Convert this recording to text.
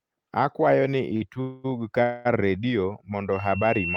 akwayo ni itug kar redio mondo habari moko